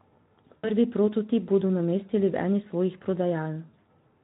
Prvi prototip bodo namestili v eni svojih prodajaln.